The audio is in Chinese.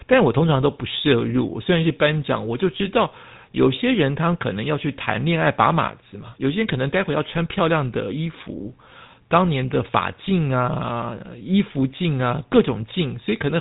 但我通常都不摄入。我虽然是班长，我就知道。有些人他可能要去谈恋爱把马子嘛，有些人可能待会要穿漂亮的衣服，当年的法镜啊、衣服镜啊，各种镜，所以可能